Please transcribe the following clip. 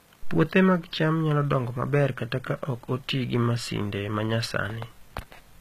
Puothe mag cham nyalo dongo maber kata ka ok oti gi masinde ma nyasani